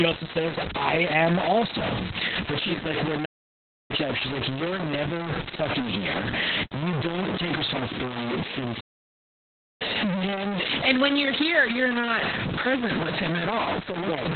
also says, I am also. But she's yeah. like, We're not job. She's like, You're never fucking here. You don't take responsibility for this Mm-hmm. And and when you're here, you're not present with him at all. So what's right. the